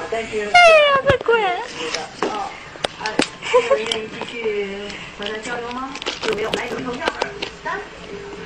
但是，哎呀，太贵了。哦，啊，你们愿意继续和他交流吗？如果没有，我们来准备投票。三、二、